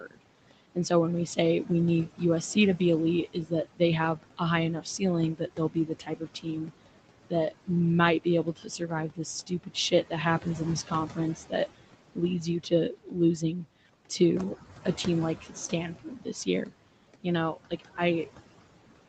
And so when we say we need USC to be elite, is that they have a high enough ceiling that they'll be the type of team that might be able to survive the stupid shit that happens in this conference that leads you to losing to a team like Stanford this year. You know, like I